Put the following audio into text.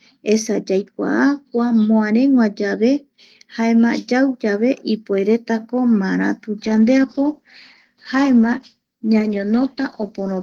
esa yaikuaa kua moareguayave jaema yauyave ipueretako maratu yandeapo jaema ñañonota